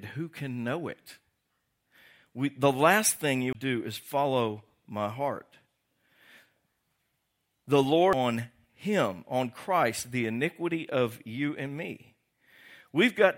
Who can know it? We, the last thing you do is follow my heart. The Lord on him, on Christ, the iniquity of you and me. We've got